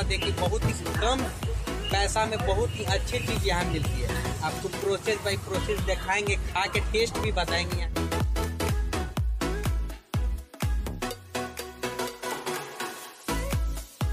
दें कि बहुत ही कम पैसा में बहुत ही अच्छी चीज़ यहाँ मिलती है आपको प्रोसेस बाई प्रोसेस दिखाएंगे खा के टेस्ट भी बताएंगे यहाँ